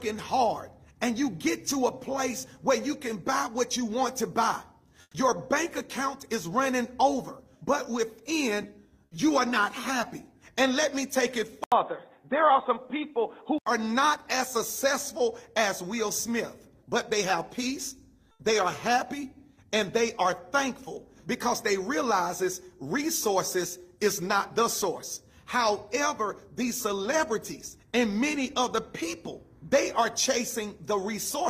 hard and you get to a place where you can buy what you want to buy. Your bank account is running over, but within you are not happy. And let me take it further. There are some people who are not as successful as Will Smith, but they have peace, they are happy, and they are thankful because they realizes resources is not the source. However, these celebrities and many of the people, they are chasing the resources.